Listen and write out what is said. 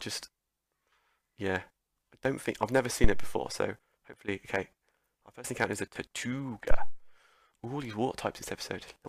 just yeah. I don't think I've never seen it before, so hopefully okay. Our first encounter is a Tirtouga. Ooh, all these water types this episode. Level